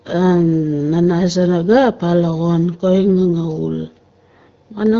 nana saraga pah la xon kai ngangaul kana